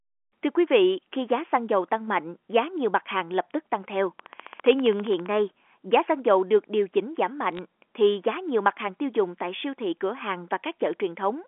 Thưa quý vị, khi giá xăng dầu tăng mạnh, giá nhiều mặt hàng lập tức tăng theo. Thế nhưng hiện nay, giá xăng dầu được điều chỉnh giảm mạnh thì giá nhiều mặt hàng tiêu dùng tại siêu thị, cửa hàng và các chợ truyền thống